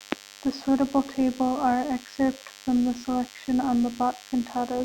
The sortable table are excerpt from the selection on the Bach-Cantatas